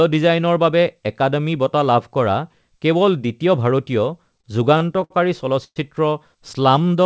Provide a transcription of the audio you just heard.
ডিজাইনৰ বাবে একাডেমী বঁটা লাভ কৰা কেৱল দ্বিতীয় ভাৰতীয়, যুগান্তকাৰী চলচ্চিত্ৰ স্লামডগ